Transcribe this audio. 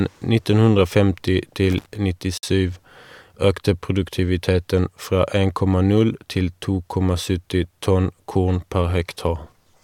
1950-97 økte produktiviteten fra 1,0 til 2,70 tonn korn pr. hektar.